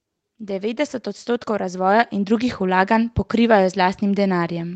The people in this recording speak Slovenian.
Devetdeset odstotkov razvoja in drugih vlaganj pokrivajo z lastnim denarjem.